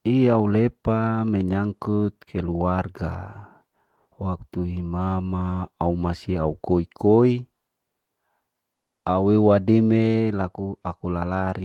Iya ulepa menyangkut keluarga waktu imama au masi au koi koi au ue wadime laku aku